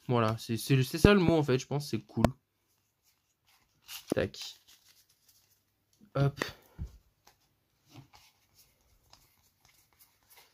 Voilà, c'est ça le mot en fait, je pense. C'est cool. Tac. Hop.